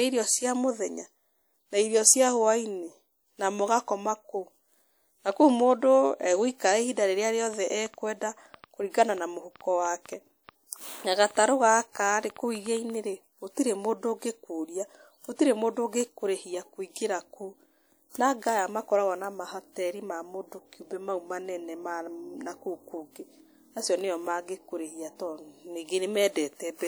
irio cia mũthenya. Na irio cia hwainĩ, na mũgakoma kũu. Na kũu mũndũ egũikara ihinda rĩrĩa rĩothe ekwenda, kũringana na mũhuko wake. Na gatarũ gaka rĩ, kũu iria-inĩ rĩ, gũtirĩ mũndũ ũngĩkũria, gũtirĩ mũndũ ũngĩkũrĩhia kũingĩra kũu. Nanga aya makoragwo na mahoteri ma mũndũ kĩũmbe mau manene ma nakũu kũngĩ acio nĩo mangĩkũrĩhia to ningĩ nĩ mendete